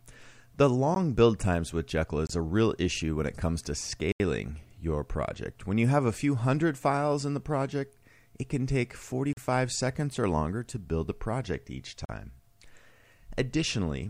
The long build times with Jekyll is a real issue when it comes to scaling your project. When you have a few hundred files in the project, it can take 45 seconds or longer to build a project each time. Additionally,